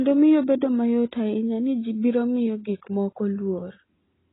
miyo bedo mayot ahinya ni ji biro miyo gik moko luor.